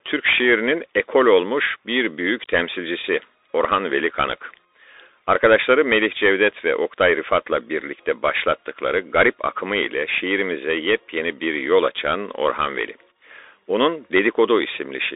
Türk şiirinin ekol olmuş bir büyük temsilcisi Orhan Veli Kanık. Arkadaşları Melih Cevdet ve Oktay Rıfat'la birlikte başlattıkları garip akımı ile şiirimize yepyeni bir yol açan Orhan Veli. Onun Dedikodu isimli